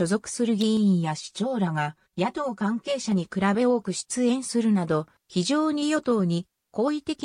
属する議員や市長らが野党関係者に比べ多く出演するなど、非常に与党に好意的